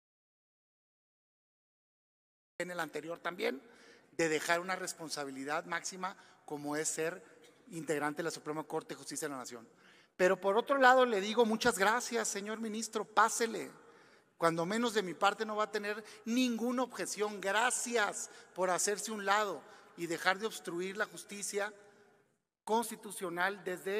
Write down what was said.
pena el anterior también, de dejar una responsabilidad máxima como es ser integrante de la Suprema Corte de Justicia de la Nación. Pero por otro lado, le digo muchas gracias, señor ministro, pásele. Cuando menos de mi parte no va a tener ninguna objeción. Gracias por hacerse un lado y dejar de obstruir la justicia constitucional desde